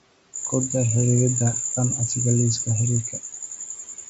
ku dar xiriirada ganacsiga liiska xiriirka